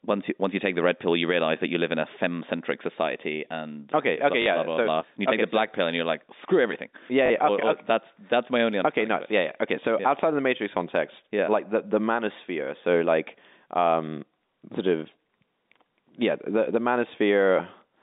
once you once you take the red pill, you realize that you live in a femme-centric society and okay, blah, okay, blah, yeah. Blah, so you okay, take the so black pill and you're like, screw everything. Yeah, yeah. Okay, or, or okay. That's that's my only. Okay, nice. Yeah, yeah. Okay, so yeah. outside of the matrix context, yeah, like the the manosphere. So like, um, sort of, yeah, the the manosphere